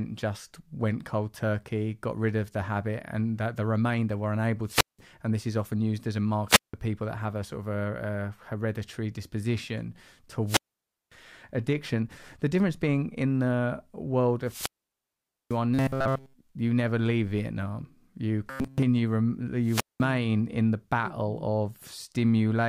just went cold turkey, got rid of the habit, and that the remainder were unable And this is often used as a marker the people that have a sort of a, a hereditary disposition addiction. The difference being in the world are never you never leave Vietnam you continue you remain in the battle of stimulation